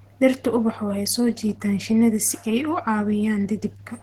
Dhirtu ubaxu waxay soo jiitaan shinnida si ay u caawiyaan dhidibka.